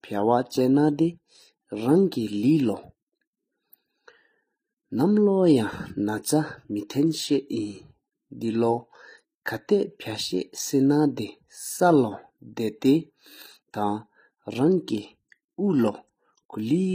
དེ་ལོ་ཁ་བཏགས་པ་དེ་ལ་ས་ལོ་ད་ཏི་ཐང་རང་ཀེ་ཨའུག་ལོ་ཁུ་ལེ་ཁུ་ལེ་ཡ་ཧུ་ཕ་གུ་ཤ་ཨིན།